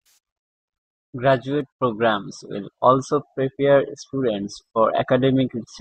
Graduate programs will also prepare students for academic research